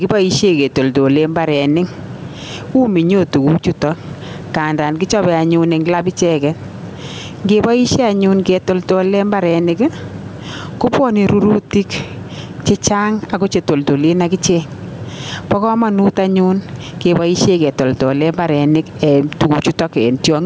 chekibaishen ketoldolen imbarenik ako ?minyo korotwek chuton kandan kichope anyun en lap ichegen ngepaishen ichegen ketoldolen imbarenik kobwanen rururtik chechang akochetoldolen akichek bakamanut anyun kebaishen ketoldol kwalen imbarenik tuguk chuton anan tiangik